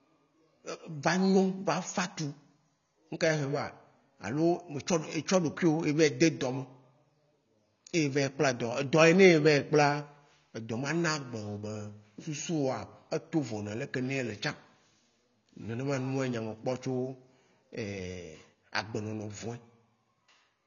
eva nyo, va fatu, ŋka ye he va? Alo etsɔ ɖokuiwò va yi de dɔ me ye eva yi kpla dɔ, edɔ yi ne eva yi kpla, edɔ ma na gbe wò be susuwòa, eto vo ne leke ye ele tsã. Nenema, numa mekpɔ tso agbenɔnɔ vɔ̃e,